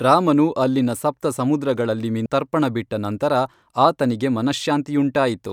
ರಾಮನು ಅಲ್ಲಿನ ಸಪ್ತಸಮುದ್ರಗಳಲ್ಲಿ ಮಿಂದು ತರ್ಪಣಬಿಟ್ಟ ನಂತರ ಆತನಿಗೆ ಮನಶ್ಶಾಂತಿಯುಂಟಾಯಿತು